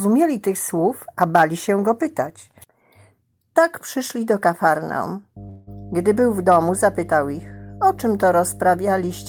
rozumieli tych słów, a bali się go pytać. Tak przyszli do Kafarnaum. Gdy był w domu, zapytał ich: O czym to rozprawialiście w